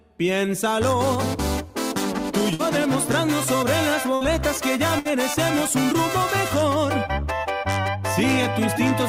piénsalo. Tú demostrando sobre las boletas que ya merecemos un rumbo mejor. Sigue tu instinto,